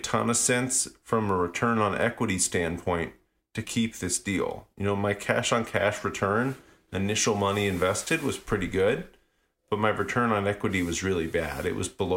ton of sense from a return on equity standpoint to keep this deal. You know, my cash on cash return, initial money invested was pretty good, but my return on equity was really bad. It was below